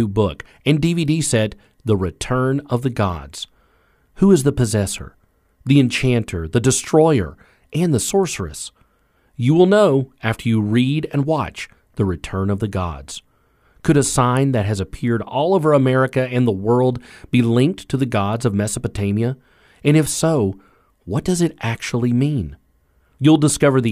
book and DVD set, The Return of the Gods. Who is the possessor, the enchanter, the destroyer, and the sorceress? You will know after you read and watch The Return of the Gods. Could a sign that has appeared all over America and the world be linked to the gods of Mesopotamia? And if so, what does it actually mean? You'll discover